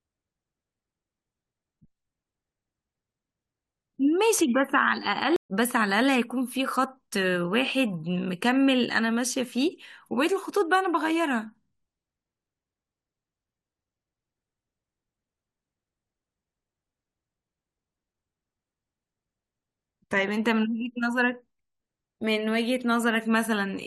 ماشي بس على الأقل بس على الأقل هيكون في خط واحد مكمل أنا ماشية فيه وبقية الخطوط بقى أنا بغيرها طيب أنت من وجهة نظرك من وجهة نظرك مثلا